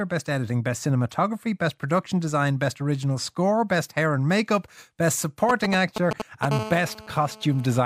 Best Editing, Best Cinematography, Best Production Design, Best Original Score, Best Hair and Makeup, Best Supporting Actor, and Best Costume Design.